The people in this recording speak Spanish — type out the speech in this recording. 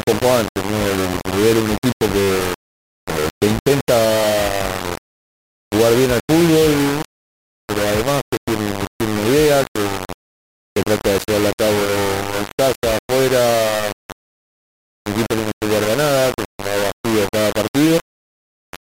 un poco antes, de, ver un equipo que, eh, intenta... Eh, jugar bien al fútbol, pero además que tiene, tiene una idea, que, trata de llevarla a cabo en casa, afuera, que, que, un equipo que no se guarda nada, que se va vacío cada partido. Y,